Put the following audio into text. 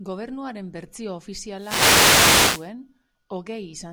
Gobernuaren bertsio ofizialak esan zuen hogei izan